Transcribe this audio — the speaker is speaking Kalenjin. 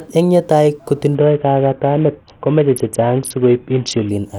eng yetay kotindai kaagaatannet komeche chechang sikoiib insulin